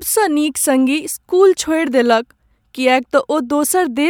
नीक संगी स्कूल छोड़ि देलक किएक तँ ओ दोसर